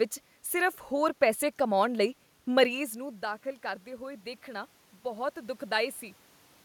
ਵਿਚ ਸਿਰਫ਼ ਹੋਰ ਪੈਸੇ ਕਮਾਉਣ ਲਈ ਮਰੀਜ਼ ਨੂੰ ਦਾਖ਼ਲ ਕਰਦੇ ਹੋਏ ਦੇਖਣਾ ਬਹੁਤ ਦੁਖਦਾਈ ਸੀ।